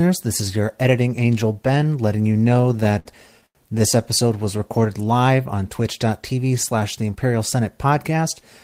This is your editing angel, Ben, letting you know that this episode was recorded live on twitch.tv slash the Imperial Senate podcast.